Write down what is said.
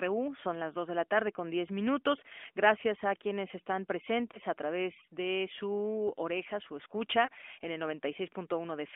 RU. Son las 2 de la tarde con 10 minutos. Gracias a quienes están presentes a través de su oreja, su escucha en el 96.1 de